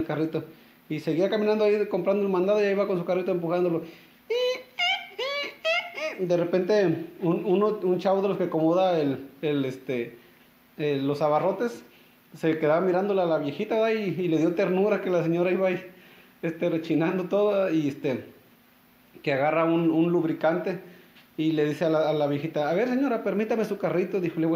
el carrito. Y seguía caminando ahí comprando el mandado y ahí iba con su carrito empujándolo de repente un, chavo de los que acomoda el, este, eh, los abarrotes se quedaba mirándola a la viejita y, le dio ternura que la señora iba ahí, este, rechinando todo y este, que agarra un, lubricante y le dice a la, viejita, a ver señora, permítame su carrito, dijo, le voy